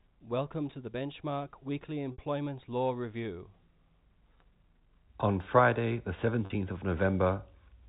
Welcome to the Benchmark Weekly Employment Law Review. On Friday, the 17th of November,